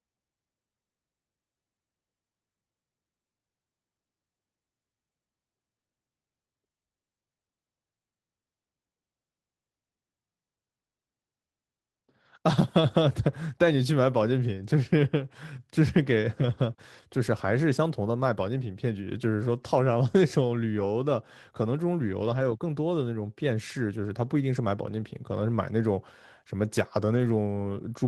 带你去买保健品，就是就是给，就是还是相同的卖保健品骗局，就是说套上了那种旅游的，可能这种旅游的还有更多的那种辨识，就是他不一定是买保健品，可能是买那种什么假的那种珠